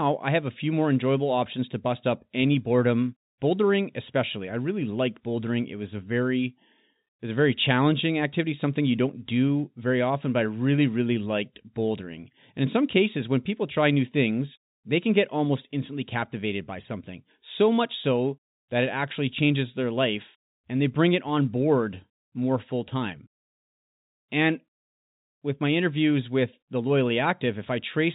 I have a few more enjoyable options to bust up any boredom. Bouldering, especially. I really liked bouldering. It was a very it was a very challenging activity, something you don't do very often, but I really, really liked bouldering. And in some cases, when people try new things, they can get almost instantly captivated by something. So much so that it actually changes their life and they bring it on board more full time. And with my interviews with the Loyally Active, if I trace